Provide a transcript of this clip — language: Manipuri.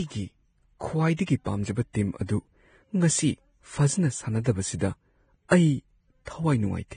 ꯑꯩꯒꯤ ꯈ꯭ꯋꯥꯏꯗꯒꯤ ꯄꯥꯝꯖꯕ ꯇꯤꯝ ꯑꯗꯨ ꯉꯁꯤ ꯐꯖꯅ ꯁꯥꯟꯅꯗꯕꯁꯤꯗ ꯑꯩ ꯊꯋꯥꯏ ꯅꯨꯡꯉꯥꯏꯇꯦ꯫